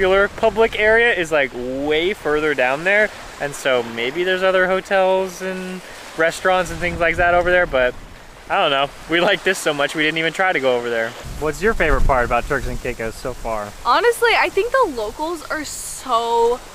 public area is like way further down there and so maybe there's other hotels and restaurants and things like that over there, but I don't know. We like this so much we didn't even try to go over there. What's your favorite part about Turks and Caicos so far? Honestly, I think the locals are so